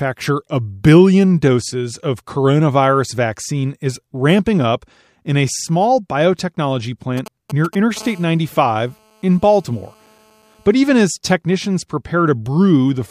a billion doses of coronavirus vaccine is ramping up in a small biotechnology plant near Interstate 95 in Baltimore. But even as technicians prepare to brew the